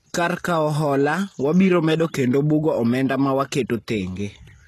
Kar kawo hola, wabiro medo kendo bugo omenda ma waketo thenge.